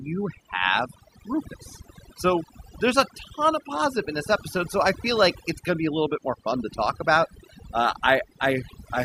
you have Rufus. So there's a ton of positive in this episode, so I feel like it's going to be a little bit more fun to talk about. Uh, I I I